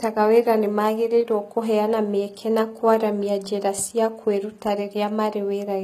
wĩra nĩ magĩrĩirũo kũheana mĩeke na kwaramia njĩra cia kwĩruta rĩrĩa marĩ wĩra-inĩ,